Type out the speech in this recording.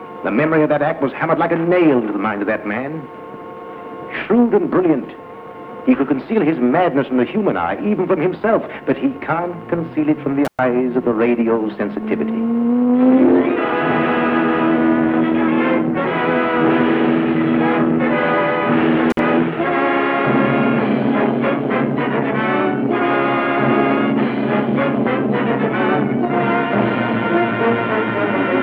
The memory of that act was hammered like a nail into the mind of that man. Shrewd and brilliant, he could conceal his madness from the human eye, even from himself, but he can't conceal it from the eyes of the radio sensitivity.